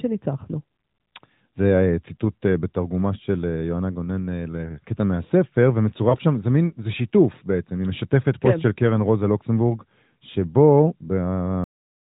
שניצחנו. זה אה, ציטוט אה, בתרגומה של אה, יואנה גונן לקטע מהספר, ומצורף שם, זה מין, זה שיתוף בעצם, היא משתפת פוסט כן. של קרן רוזה לוקסמבורג, שבו,